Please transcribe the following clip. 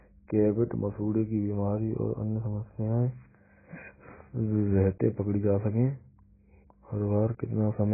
Kevat masoode kee bimari aur anya samasyaye samay rahate pakadee ja sake. Har baar kitana samay